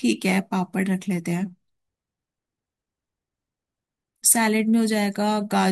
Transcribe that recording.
ठीक है पापड़ रख लेते हैं सैलेड में हो जाएगा